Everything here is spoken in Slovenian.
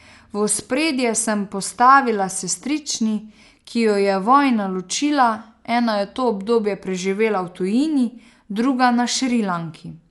V ospredje sem postavila sestrični, ki ju je vojna ločila, ena je to obdobje preživela v tujini, druga na Šrilanki.